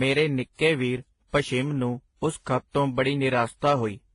ਮੇਰੇ ਨਿੱਕੇ ਵੀਰ, ਭਸ਼ਿਮ ਨੂੰ ਉਸ ਖਤ ਤੋਂ ਬੜੀ ਨਿਰਾਸਤਾ ਹੋਈ.